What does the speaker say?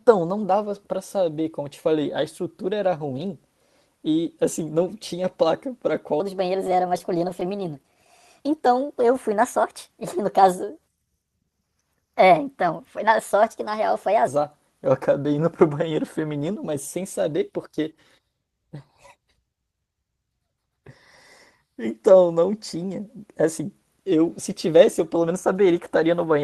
então não dava para saber, como eu te falei, a estrutura era ruim e assim não tinha placa para qual dos banheiros era masculino ou feminino. Então eu fui na sorte e no caso é, então foi na sorte que na real foi azar. Eu acabei indo pro banheiro feminino, mas sem saber por quê. Então não tinha, assim, eu se tivesse eu pelo menos saberia que estaria no banheiro